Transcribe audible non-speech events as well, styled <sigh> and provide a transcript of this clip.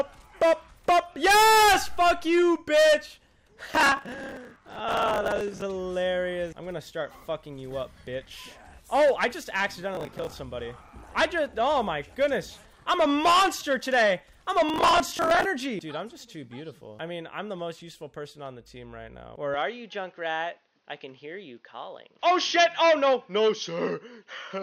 bop, bop, bop. Yes! Fuck you, bitch! Ha! <laughs> oh, that is hilarious. I'm gonna start fucking you up, bitch. Oh, I just accidentally killed somebody. I just- oh my goodness. I'm a monster today! I'm a monster energy! Dude, I'm just too beautiful. I mean, I'm the most useful person on the team right now. Or are you, Junkrat? I can hear you calling. Oh shit! Oh no! No, sir! <laughs>